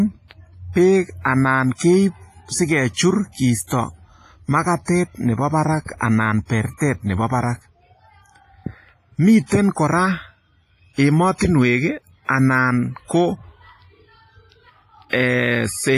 beek anan keip pekechur keisto makatet nebo barak anan pertet nebo barak. Miten kora emotinwek anan ko